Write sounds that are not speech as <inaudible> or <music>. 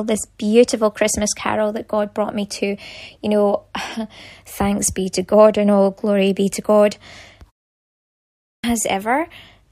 this beautiful Christmas carol that God brought me to. You know, <laughs> thanks be to God and all glory be to God. As ever,